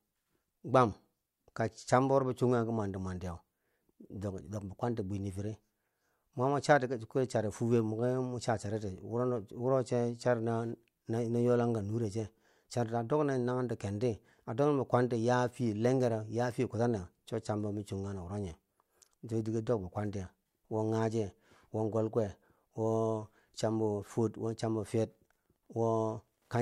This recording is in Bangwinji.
gwam ka cham bo wo bo chongangi fo i mwanti ki mwanti ki mwanti dok bikwan ti bwi niifire ma mo chati ka chari fubebe moki mocha charity wo che charina yolangka nure che, charito a doknen nanghen do enti a doknen bik wanti ya fiye lenger, ya fiye kudan ehambo ma chonganghi nawuro nye wo golgwe, wo chambo fwor, wo chambo fiyer, wo